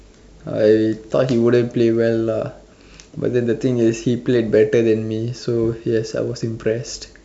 I thought he wouldn't play well lah but then the thing is he played better than me so yes I was impressed